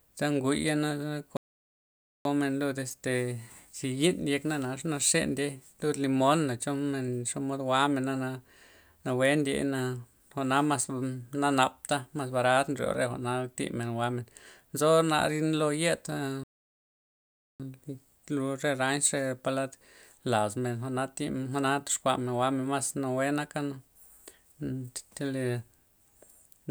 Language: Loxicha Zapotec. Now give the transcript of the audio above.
za nguya' na komen lud este zi yin yek na za nxe ndiey lud limon na, choo men xomod jwa'mena' na nawe' ndiey na, jwa'na mas na napta' mas barad nryo re jwa'na thimen jwa'men, nzo lo yed. lo re ranch re palad las men, jwa'na thimen, jwa'na toxkua men jwa'men mas nawe naka' chele'